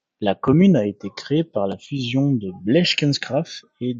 La commune a été créée le par la fusion de Bleskensgraaf et